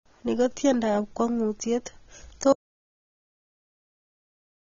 Ni ko tiendoab kwongutiet, tos